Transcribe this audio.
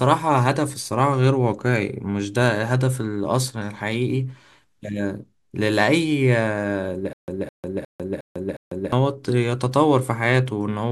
صراحة هدف الصراحة غير واقعي مش ده هدف الاصل الحقيقي آه، لأي آه، لأي هو ت- يتطور في حياته وإن هو